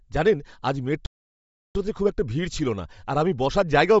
জানেন আজ মেট্রোতে খুব একটা ভিড় ছিলনা আর আমি বসার জায়গাও